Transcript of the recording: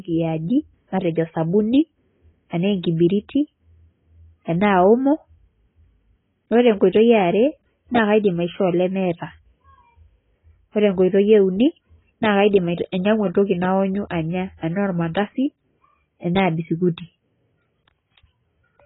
e aji matejo osabuni enaa enkibiriti enaa omo ore enkoitoi e are naa kaidim aishoo olemeeta ore entoki euni naa kaidim ainyiang'u entoki naonyu anya enaa ormandasi enaa bisukuti.